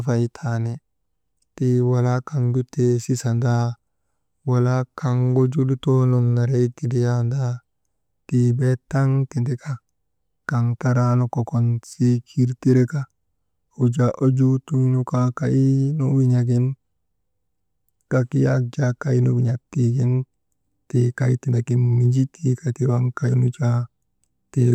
nandafay taani, tii walaaa kaŋgu teesisandaa, walaa kaŋ guju lutoo nonnoroy tindriyaandaa, tii bee taŋ tindaka kaŋ taraanu kokon siikir tireka, wujaa ojuu tuy nu jaa «hesitation» gak yak jaa kaynu win̰ak tiigin, tii kay tindagin miji tiika ti waŋ kaynu jaa tiigu